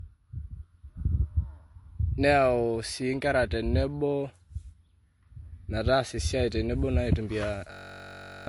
neyau sii inkera tenebo metaasa esiaai tenebo naa enaa